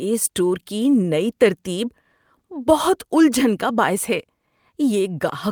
یہ اسٹور کی نئی ترتیب بہت الجھن کا باعث ہے۔ یہ گاہکوں